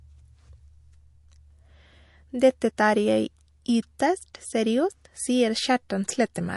Dette tar jeg ytterst seriøst, sier Kjartan Slettemark.